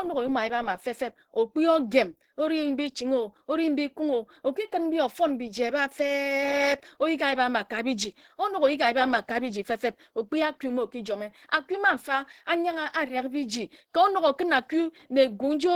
onok oyumi ayip ama feb-feb okpia ojen oribichun o oribikung o okikun mbi ofon biji eba feb oyika ayip ama kabiji anok oyiki ayip ama kabiji feb-feb okpia aku ma oki jomo aku ma mfa anyanga arek biji onok okun aku ne agu nji